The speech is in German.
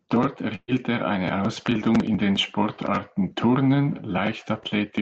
Dort erhielt er eine Ausbildung in den Sportarten Turnen, Leichtathletik